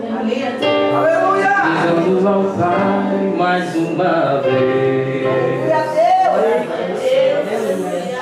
Aleluia! Dando ao Pai mais uma vez